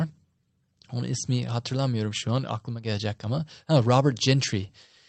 onun ismi hatırlamıyorum şu an aklıma gelecek ama. Ha, Robert Gentry.